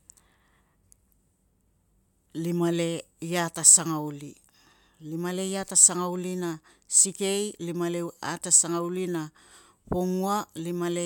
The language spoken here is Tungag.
lima le iat a sangauli. Lima le iat a sangauli na sikei, limale iat a sangauli na pongua, lima le